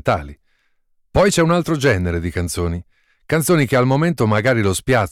Poi c'è un altro genere di canzoni, canzoni che al momento magari lo spiazzano